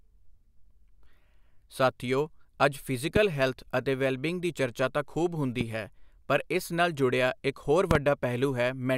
ਸਾਥੀਓ, ਅੱਜ physical health ਅਤੇ ਵੈਲਬੀਈਂਗ ਦੀ ਚਰਚਾ ਤਾਂ ਖੂਬ ਹੁੰਦੀ ਹੈ ਪਰ ਇਸ ਨਾਲ ਜੁੜਿਆ ਇੱਕ ਹੋਰ ਵੱਡਾ ਪਹਿਲੂ ਹੈ